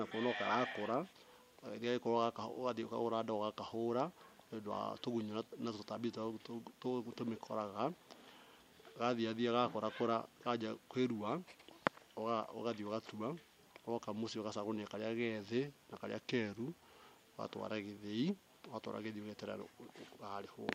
no karakũra ũgathiĩ ũkagũra ndawa ũgakahũra nĩũndũ wa tũgunyo na tũtambi tũrĩa tũmĩkoraga. Gathiyathiya gagĩkũrakũraga ũgathiĩ ũgatua woka mũciĩ ũgacagũrania karĩa gethĩ na keru. Ũgatwara gĩthĩi ũgacoka ũgeterera mũthenya ũrĩa ũrarĩhwo.